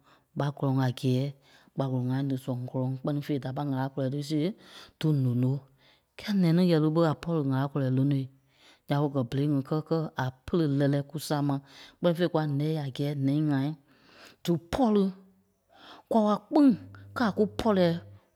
ɓa gɔ́lɔŋ a gɛ́ɛ gbakolo ŋai dí sɛŋ kɔlɔŋ kpɛ́ni fêi, da pâi ŋ̀âla kɔlɔi tí siɣei dí nono. Kɛ́ɛ nɛnî ɣɛɛlu ɓé a pɔ̂ri ŋ̀âla kɔlɔi lonoi? Ǹya ɓé gɛ̀ bêlei ŋí kɛ́ kɛ̀ a pere lɛ́lɛɛ kú sáma, kpɛ́ni fêi kwa nɛi a gɛ́ɛ nɛi ŋai dí pɔ̂ri, kwa wàla kpîŋ kɛ́ a kú pɔ̂riɛ